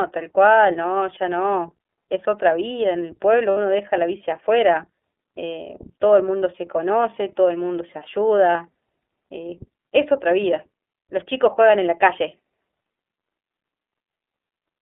tal cual, no, ya no. Es otra vida en el pueblo, uno deja la bici afuera. eh, todo el mundo se conoce, todo el mundo se ayuda. eh, es otra vida. Los chicos juegan en la calle.